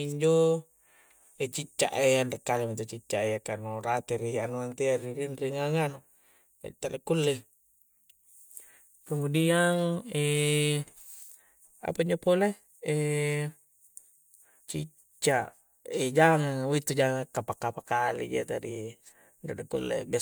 injo' e' cicca' e' ya anre kale intu' cicca' ya, kah nu rate' ri' anua intu' ya ri' benteng' nu anu tala kulle' kemudian, e' apa injo' pole e' cicca', e' jangang'a, intu' jangang'a kappa'-kappa' kaleji iya, jadi re' dekulle' biasa